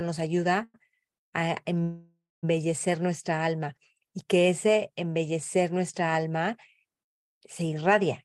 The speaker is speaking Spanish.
nos ayuda a embellecer nuestra alma y que ese embellecer nuestra alma se irradia,